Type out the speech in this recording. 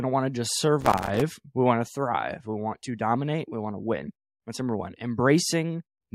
don't want to just survive. We want to thrive. We want to dominate. We want to win. That's number one. Embracing